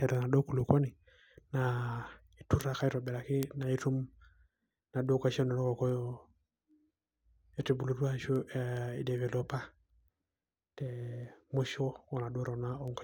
tiatua enaduo kulukuoni naa itur ake aitobiraki na itum naduo kwashen orkokoyo etubulutua ashu ee e developa te mwisho ontono onaduo